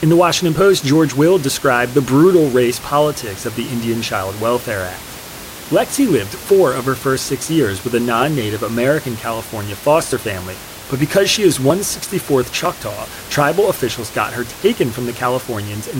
In the Washington Post, George Will described the brutal race politics of the Indian Child Welfare Act. Lexi lived four of her first six years with a non native American California foster family but because she is 164th Choctaw, tribal officials got her taken from the Californians and